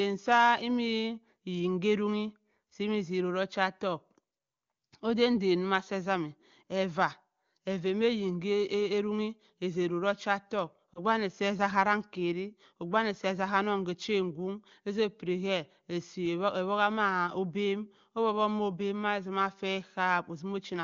sa emmi oyin kee-arronyi si-mi zah oroau ocha-ottoku oda nndan ma se etzam-a eva, eva amma. ayin ka arrong-ee aza ororyi ocha-ottoku ogbe wani seu zau ka arrangkari ogbe wani oz ouh ka annong agun gbuitt osu piri me o’si ewott ma obeh owop-wop ma obeu me fe kap, ozini chinna